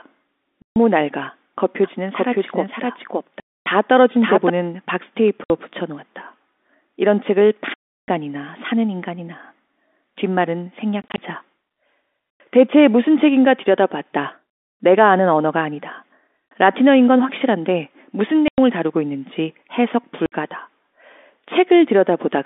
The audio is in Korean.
너무 낡아. 겉표지는 사라지고 없다. 다 떨어진 제보는 박스테이프로 붙여놓았다. 이런 책을 파는 인간이나 사는 인간이나. 뒷말은 생략하자. 대체 무슨 책인가 들여다봤다. 내가 아는 언어가 아니다. 라틴어인 건 확실한데 무슨 내용을 다루고 있는지 해석 불가다. 책을 들여다보다가